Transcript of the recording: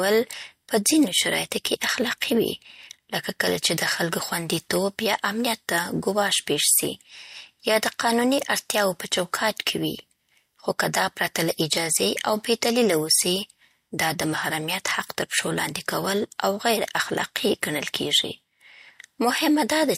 په ځینو شرایطو کې اخلاقي وي، لکه کله چې د خلکو خوندیتوب یا امنیت ته ګواښ پېښ سي، یا د قانوني اړتیاوو په چوکاټ کې وي. خو که دا پرته له اجازې او بې دلیله وسي، دا د محرمیت حق تر پښو لاندې کول او غیر اخلاقي ګڼل کیږي. مهمه دا ده